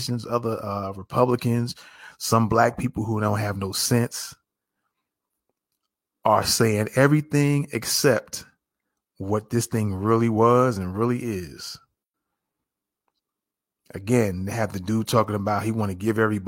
other uh, Republicans, some black people who don't have no sense are saying everything except what this thing really was and really is. Again, they have the dude talking about he want to give everybody